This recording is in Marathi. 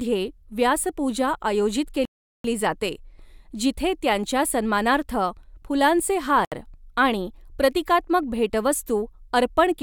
व्यासपूजा आयोजित केली जाते, जिथे त्यांच्या सन्मानार्थ फुलांचे हार आणि प्रतीकात्मक भेटवस्तू अर्पण